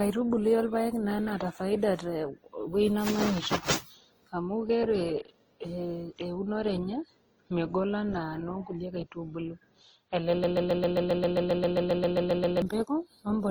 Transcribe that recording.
Enkaitubului orpaek naa naata faida tewuei namanya amu ore ee e eunore enye megol anaa nkulie kaitubului, elelek empeku wembolea